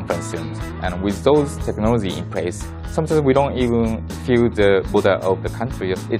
conference rooms. And with those technology in place, sometimes we don't even feel the border of the country. It's